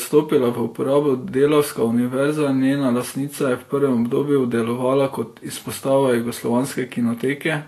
odstopila v uporabo Delavska univerza, njena lastnica, je v prvem obdobju delovala kot izpostava Jugoslovanske kinoteke.